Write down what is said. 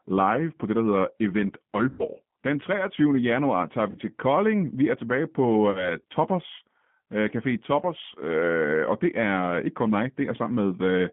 live på det, der hedder Event Aalborg. Den 23. januar tager vi til Kolding. Vi er tilbage på Toppers, øh, Café Toppers, øh, og det er ikke kun mig, det er sammen med øh,